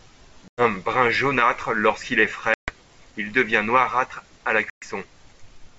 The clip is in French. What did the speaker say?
D'un brun jaunâtre lorsqu'il est frais, il devient noirâtre à la cuisson.